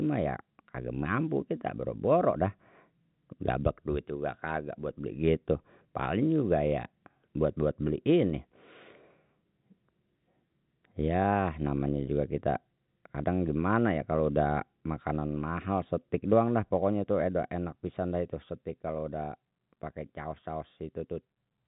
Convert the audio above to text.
mah ya kagak mampu kita boro boro dah, gablek duit juga kagak buat beli gitu paling juga ya buat buat beli ini yah namanya juga kita kadang gimana ya kalau dah makanan mahal steak doang dah pokoknya tu dah enak pisan dah itu steak kalau dah pakai caos saos itu tu